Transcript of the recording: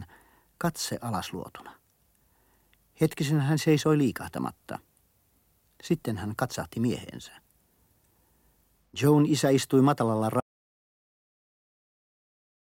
katse alasluotuna. Hetkisen hän seisoi liikahtamatta. Sitten hän katsahti miehensä. Joan isä istui matalalla rahilla